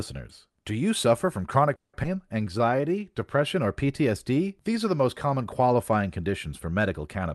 listeners. Do you suffer from chronic pain, anxiety, depression, or PTSD? These are the most common qualifying conditions for medical